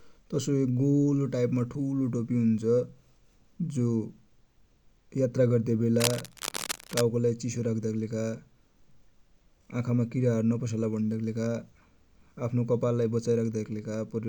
तसोइ गोलो टाइप माइ ठुलो टोपि हुन्छ जो यात्रा गर्ने बेला टाउको लाइ चिसो राख्दाकिलेखा, आखा मा किरा हरु नपसला भन्दाकि लेखा, आफ्नो कपाल लाइ बचाइराख्दा कि लेखा प्रयोग